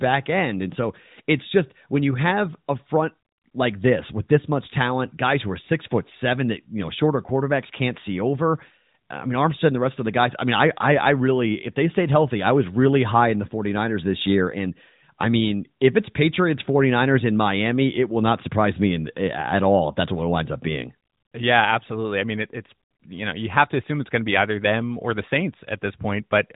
back end. And so it's just when you have a front like this with this much talent, guys who are six foot seven that, you know, shorter quarterbacks can't see over. I mean, Armstead and the rest of the guys. I mean, I, I, I really, if they stayed healthy, I was really high in the 49ers this year. And I mean, if it's Patriots 49ers in Miami, it will not surprise me in, at all if that's what it winds up being. Yeah, absolutely. I mean, it, it's you know, you have to assume it's going to be either them or the Saints at this point, but